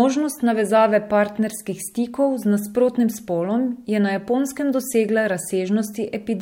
Nezmožnost navezave partnerskih stikov z nasprotnim spolom je na Japonskem dosegla razsežnosti